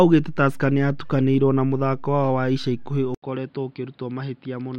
augite Tursker nĩyatukanĩirũo, no mũthako wao wa ica ikuhĩ ũkoretũo ukĩrutũo mahĩtia mũno.